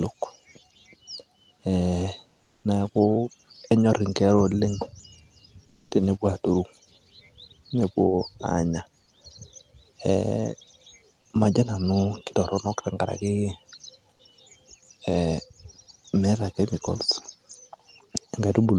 Neeku enyor inkera oleng tenepuo aturu, nepuo aanya. Eh majo nanu kitorronok tenkaraki eh meeta chemicals ,enkaitubului